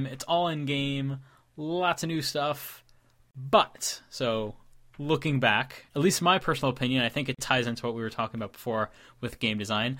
It's all in game lots of new stuff. But, so looking back, at least my personal opinion, I think it ties into what we were talking about before with game design.